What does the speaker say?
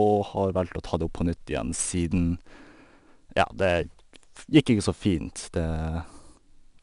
Og har valgt å ta det opp på nytt igjen siden, ja, det f gikk ikke så fint, det